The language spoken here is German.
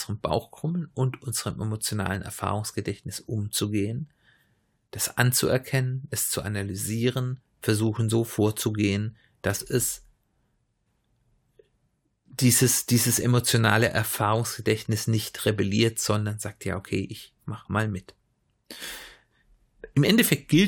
unserem Bauchkrummeln und unserem emotionalen Erfahrungsgedächtnis umzugehen, das anzuerkennen, es zu analysieren, versuchen so vorzugehen, dass es dieses, dieses emotionale Erfahrungsgedächtnis nicht rebelliert, sondern sagt, ja, okay, ich mach mal mit. Im Endeffekt gilt